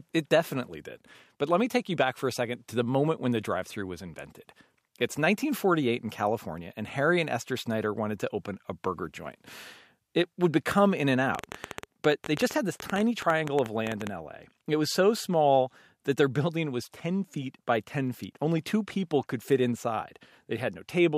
it definitely did. But let me take you back for a second to the moment when the drive through was invented. It's 1948 in California, and Harry and Esther Snyder wanted to open a burger joint. It would become In and Out, but they just had this tiny triangle of land in LA. It was so small that their building was 10 feet by 10 feet. Only two people could fit inside. They had no tables,